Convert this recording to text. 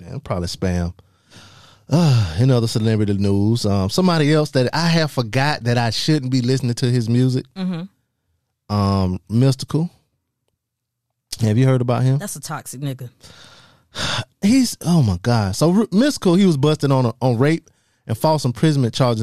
Goddamn, probably spam. Uh, in other celebrity news, um, somebody else that I have forgot that I shouldn't be listening to his music. Mm-hmm. Um, Mystikal. Have you heard about him? That's a toxic nigga. He's oh my god. So R- Mystikal, he was busted on a, on rape and false imprisonment charges